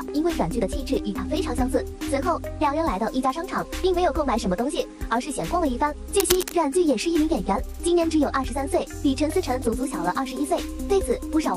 因为阮剧的气质与她非常相似。随后，两人来到一家商场，并没有购买什么东西，而是闲逛了一番。据悉，阮剧也是一名演员。今年只有二十三岁，比陈思诚足足小了二十一岁。对此，不少